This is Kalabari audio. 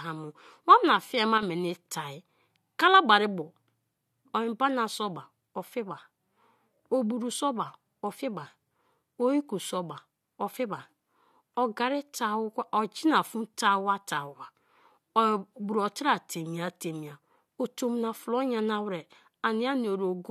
mu; wana fiai ma meni tai; kalabari bo o mbana sor ba ofiba oburu sor ba ofiba, okiku sor ba ofiba; o genifu tawa tawa, oburu tara tem ya tem ya, otomina flo nyana wer ania nia i ogu